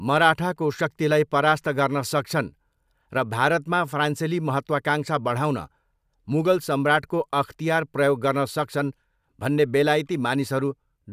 मराठाको शक्तिलाई परास्त गर्न सक्छन् र भारतमा फ्रान्सेली महत्त्वाकांक्षा बढाउन मुगल सम्राटको अख्तियार प्रयोग गर्न सक्छन् भन्ने बेलायती मानिसहरू